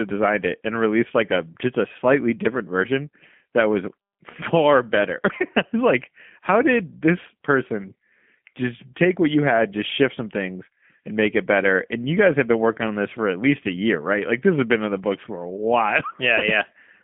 have designed it," and released like a just a slightly different version that was far better. I was like, "How did this person just take what you had, just shift some things?" And make it better. And you guys have been working on this for at least a year, right? Like this has been in the books for a while. yeah, yeah.